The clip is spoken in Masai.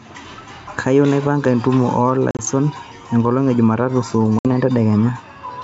kayieu naipanga entumo o allison enkolong e jumatu saa onguan entedekenya